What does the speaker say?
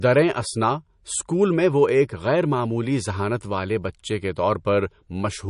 دریں اثنا، اسکول میں وہ ایک غیر معمولی ذہانت والے بچّے کے طور پر مشہور